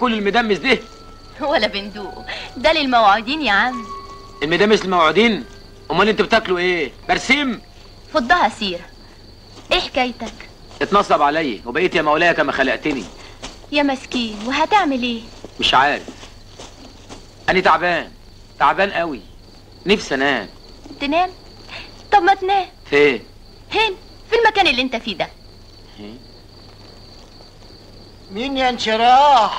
كل المدمس ده ولا بندوقه ده للموعودين يا عم المدمس للموعودين امال انتوا بتاكلوا ايه برسيم فضها سيره ايه حكايتك اتنصب عليا وبقيت يا مولاي كما خلقتني يا مسكين وهتعمل ايه مش عارف انا تعبان تعبان قوي نفسي انام تنام طب ما تنام فين هنا في المكان اللي انت فيه ده مين يا انشراح